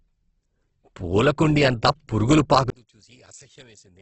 పూల కుండీ అంతా పురుగులు పాకుతూ చూసి అసహ్యమేసింది.